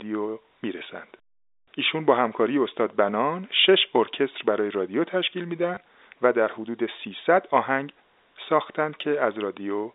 رادیو میرسند. ایشون با همکاری استاد بنان شش ارکستر برای رادیو تشکیل میدن و در حدود 300 آهنگ ساختند که از رادیو